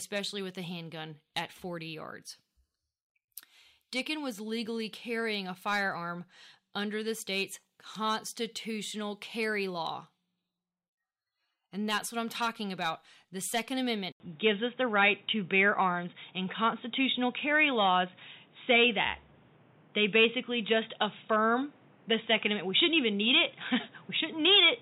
especially with a handgun at 40 yards. Dicken was legally carrying a firearm under the state's constitutional carry law. And that's what I'm talking about. The Second Amendment gives us the right to bear arms, and constitutional carry laws say that. They basically just affirm the Second Amendment. We shouldn't even need it. we shouldn't need it.